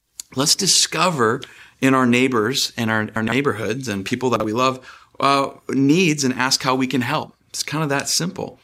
let's discover in our neighbors and our, our neighborhoods and people that we love uh, needs and ask how we can help. It's kind of that simple.